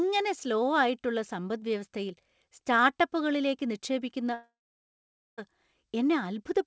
ഇങനെ slow ആയിട്ടുള്ള സമ്പദ്‌വ്യവസ്ഥയിൽ സ്റ്റാർട്ടപ്പുകളിലേക്ക് നിക്ഷേപിക്കുന്ന എന്നെ അത്ഭുതപ്പെടുത്തുന്നു.